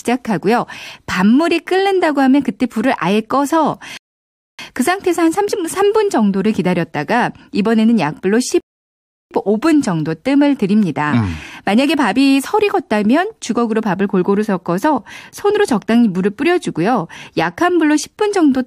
시작하고요. 밥물이 끓는다고 하면 그때 불을 아예 꺼서 그 상태에서 한 33분 정도를 기다렸다가 이번에는 약불로 15분 정도 뜸을 들입니다. 음. 만약에 밥이 설이 걷다면 주걱으로 밥을 골고루 섞어서 손으로 적당히 물을 뿌려주고요. 약한 불로 10분 정도